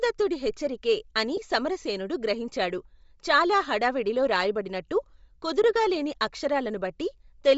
శివదత్తుడి హెచ్చరికే అని సమరసేనుడు గ్రహించాడు, చాలా హడావిడిలో రాయబడినట్టు, కుదురుగా లేని అక్షరాలను బట్టి,